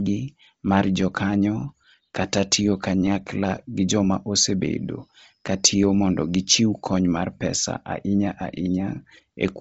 gi mar jokanyo kata tiyo kanyakla gi joma osebedo ka tiyo mondo gichiw kony mar pesa ahinya hinya, e